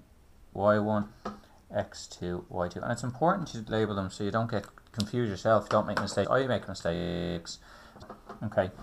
y1, x2, y2. And it's important to label them so you don't get confused yourself, don't make mistakes. I make mistakes. okay,